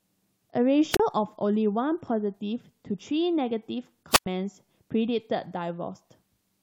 a ratio of only one positive to three negative comments predicted divorce